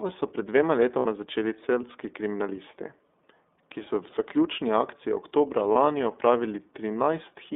so pred dvema letoma začeli celjski kriminalisti, ki so v zaključni akciji oktobra lani opravili trinajst